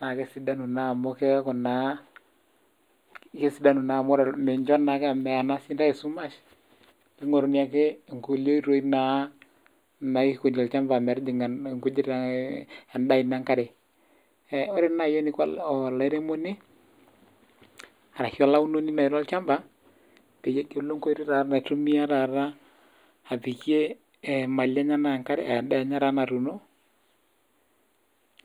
naa kesidanu naa amu meya naa ntae esumash ningoruni nkulie tokitin naikoni metijinga olchamba . Ore naji eniko olairemoni arashu olairemoni nai lolchamba